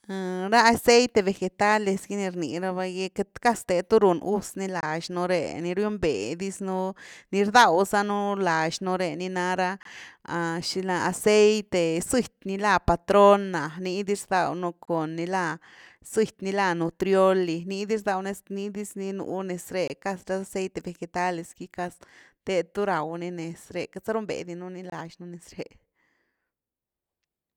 ra aceite vegetales ni rni raba’gy cas the tu run gus ni lax nú re, ni riunbé diz nú ni rdaw zanu lax nú re ni na ra, xila aceite, zëty ni lá patrona, nii diz rdaw nu ré cun ni lá zëty ni la nutriolli, ni diz rdaw nú ni diz ni nú nez re, cas ra aceite vegetales gy casi te tu raw ni nez re, queity za runbe di nú ni lax nú nez re.